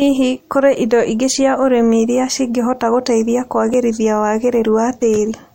Hihi, kũrĩ na indo ingĩ cia ũrĩmi irĩa cingĩhota gũteithia kũagĩrithia wagĩrĩru wa tĩri?